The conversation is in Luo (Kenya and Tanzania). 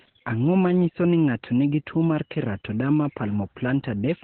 Ang�o ma nyiso ni ng�ato nigi tuo mar Keratoderma palmoplantar